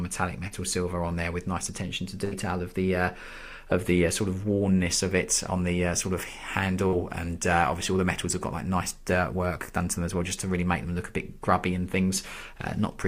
non-metallic metal silver on there with nice attention to detail of the uh, of the uh, sort of wornness of it on the uh, sort of handle, and uh, obviously all the metals have got like nice dirt work done to them as well, just to really make them look a bit grubby and things, uh, not